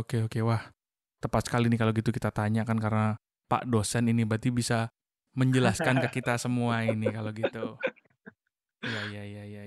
oke oke. Wah, tepat sekali nih kalau gitu kita tanya kan karena Pak dosen ini berarti bisa menjelaskan ke kita semua ini kalau gitu. Iya iya iya iya